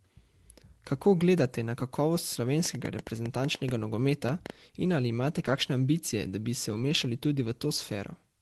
Kako gledate na kakovost slovenskega reprezentančnega nogometa in ali imate kakšne ambicije, da bi se vmešali tudi v to sfero?